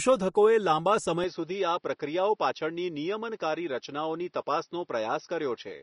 સંશોધકોએ લાંબા સમય સુધી આ પ્રક્રિયાઓ પાછળની નિયમનકારી રચનાઓની તપાસનો પ્રયાસ કર્યો છે.